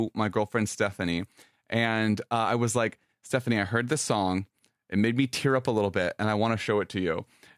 my girlfriend Stephanie, and uh, I was like, "Stephanie, I heard this song. It made me tear up a little bit, and I want to show it to you."